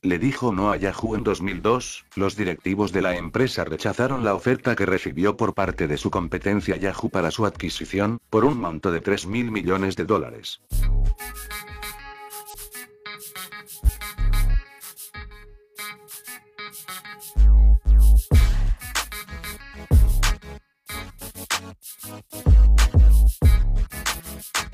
Le dijo no a Yahoo en 2002, los directivos de la empresa rechazaron la oferta que recibió por parte de su competencia Yahoo para su adquisición, por un monto de 3 mil millones de dólares.